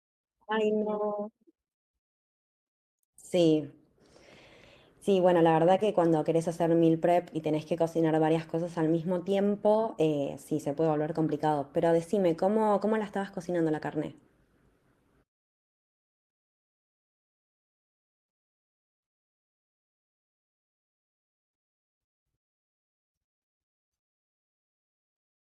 Ay, no. Sí, sí, bueno, la verdad que cuando querés hacer meal prep y tenés que cocinar varias cosas al mismo tiempo, eh, sí, se puede volver complicado. Pero decime, ¿cómo, cómo la estabas cocinando la carne?